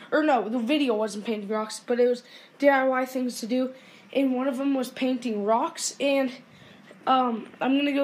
or no, the video wasn't painting rocks, but it was DIY things to do. And one of them was painting rocks. And um, I'm going to go